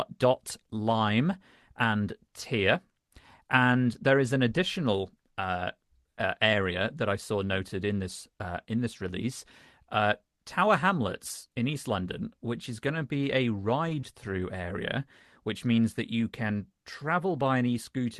Dott, Lime, and Tier. And there is an additional uh, uh, area that I saw noted in this uh, in this release. Uh, Tower Hamlets in East London, which is going to be a ride through area, which means that you can travel by an e scooter